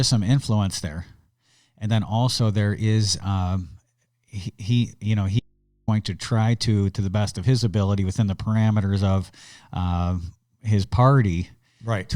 is some influence there. And then also there is um, he, he, you know he going to try to to the best of his ability within the parameters of uh, his party right to